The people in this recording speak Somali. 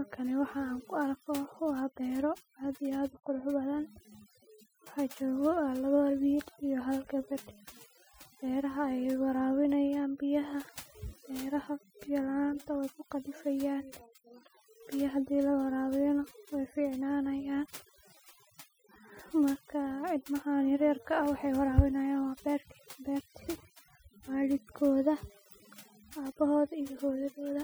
Halkani waxan kuuarkayo waa bero aad iyo aad uquruxbadhan, waxaa jogoo waa labo wil iyo hal geber, beraha ayay warabinayn biyaha, beraha biyaa laanta way kuqalifayan, biyo hadi laa warabiyo nah way ficnanayan, marka ilmaha yaryarka waxa ay warabiyan waa berti walidkodha, abohoda iyo hoyadoda,